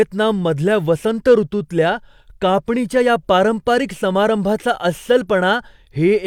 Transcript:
व्हिएतनाममधल्या वसंत ऋतूतल्या कापणीच्या या पारंपारिक समारंभाचा अस्सलपणा हे